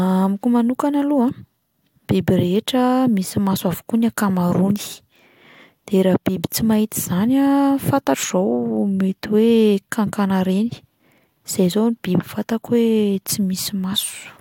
Raha amiko manokana aloha, biby rehetra misy maso avokoa ny ankamaroany, de raha biby tsy mahita izany a, fantatro izao mety hoe kankana ireny, zay izao no biby fantako hoe tsy misy maso.